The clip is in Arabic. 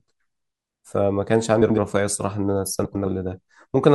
فما كانش عندي الرفاهية الصراحة إن أنا أستنى كل ده ممكن